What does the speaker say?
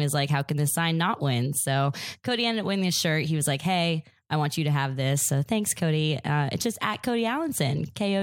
was like, How can this sign not win? So Cody ended up winning this shirt. He was like, Hey, I want you to have this. So thanks, Cody. Uh, it's just at Kody Allenson, K O